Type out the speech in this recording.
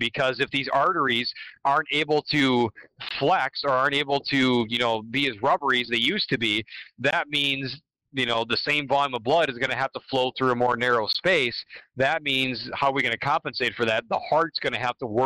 Because if these arteries aren't able to flex or aren't able to, you know, be as rubbery as they used to be, that means you know the same volume of blood is going to have to flow through a more narrow space that means how are we going to compensate for that the heart's going to have to work